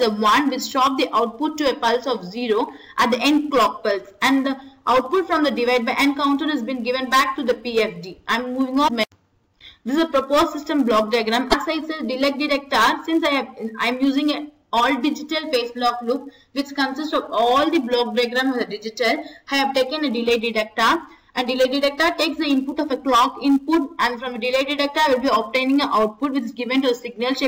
a 1 which stop the output to a pulse of 0 at the nth clock pulse and the output from the divide by n counter has been given back to the PFD. I am moving on my this is a proposed system block diagram as I said delay detector since I have I am using an all digital phase lock loop which consists of all the block diagram digital I have taken a delay detector and delay detector takes the input of a clock input and from a delay detector will be obtaining an output which is given to a signal